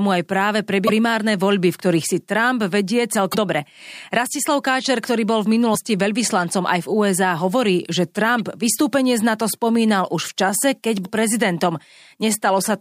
tomu aj práve prebiehajúce primárne voľby, v ktorých si Trump vedie celkom dobre. Rastislav Káčer, ktorý bol v minulosti veľvyslancom aj v USA, hovorí, že Trump vystúpenie z NATO spomínal už v čase, keď bol prezidentom. Nestalo sa